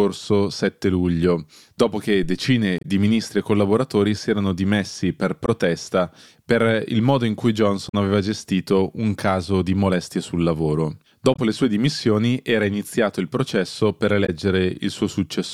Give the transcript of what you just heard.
scorso 7 luglio, dopo che decine di ministri e collaboratori si erano dimessi per protesta per il modo in cui Johnson aveva gestito un caso di molestie sul lavoro. Dopo le sue dimissioni era iniziato il processo per eleggere il suo successore,